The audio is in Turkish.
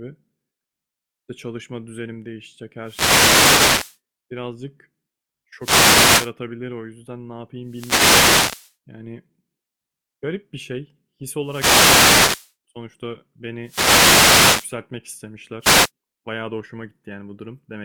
İşte çalışma düzenim değişecek, her şey değişecek. Birazcık şok etkisi yaratabilir o yüzden ne yapayım bilmiyorum. Yani garip bir şey. His olarak güzel. Sonuçta beni yükseltmek istemişler. Bayağı da hoşuma gitti yani bu durum. Demek